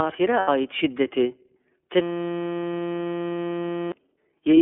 kafire ait şiddeti, tefeül